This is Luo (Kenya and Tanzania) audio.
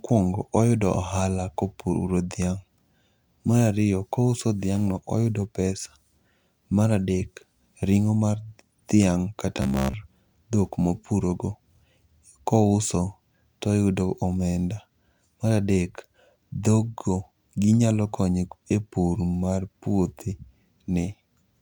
mokuongo oyudo ohala kowuok kuom dhiang', marariyo kouso thiang'no oyudo pesa, maradek ringo' mar thiang' kata mar thok mopurogo kouso to oyudo omenda, maradek thokgo ginyalo konye e pur mar puothene.